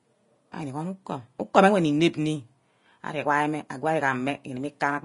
ari gwong ukom, ukom wor nni ined nni ari gwai mme, agwai gameh ugubu ikanna